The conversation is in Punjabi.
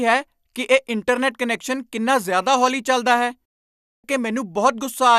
ਹੈ ਕਿ ਇਹ ਇੰਟਰਨੈੱਟ ਕੁਨੈਕਸ਼ਨ ਕਿੰਨਾ ਜ਼ਿਆਦਾ ਹੌਲੀ ਚੱਲਦਾ ਹੈ? ਕਰਕੇ ਮੈਨੂੰ ਬਹੁਤ ਗੁੱਸਾ ਆ